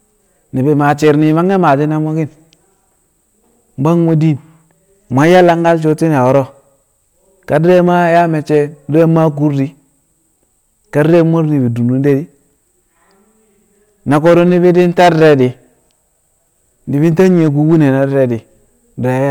ni̱bi̱ maa shi̱i̱r ni̱bi̱ mangke̱ maashi̱ na mu̱ ki̱n bwang mu̱ diin mu̱ yang ye̱ langka suu shi̱ne̱ wo̱ro̱ ka di̱re̱ yaa me̱cce di̱re̱ maa kur di̱ ka di̱re̱ mo̱r ni̱bi̱ a dur nunde na ko̱du̱ ni̱bi̱ di̱ ta di̱re̱ di̱ ni̱bi̱ ta nyi̱ye̱ kubine na di̱re̱ di̱ di̱re̱ yang